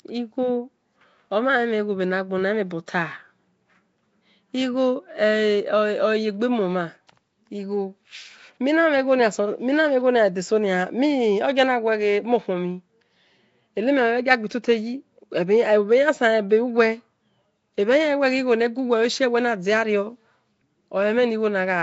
igho oyegbe muomhe omhan mhen igho emhen a bota mena mhen igho edo sonia odiawe ghe mokhuomhin eni emtamhin egiagbitute ye